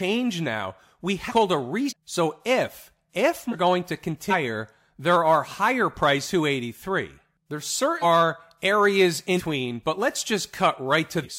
changed now. We called a reset. So if if going to continue higher, there are higher prices 283. There certainly are areas in between, but let's just cut right to chase.